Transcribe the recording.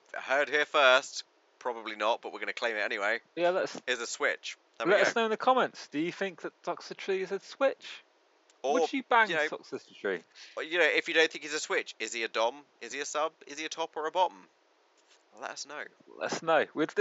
Heard here first. Probably not, but we're going to claim it anyway. Yeah, that's is a switch. There Let us know in the comments. Do you think that Toxtricity is a switch? Or, Would she bang you know, tree? You know, if you don't think he's a switch, is he a dom? Is he a sub? Is he a top or a bottom? Let us know. Let us know. We'd,